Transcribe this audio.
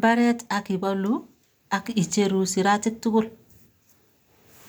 mbaret ak ibolu, ak icheru siratik tugul